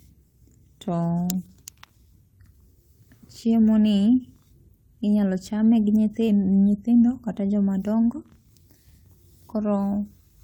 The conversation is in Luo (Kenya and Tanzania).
to chiemoni inyalo chame gi nyithindo kata joma dongo koro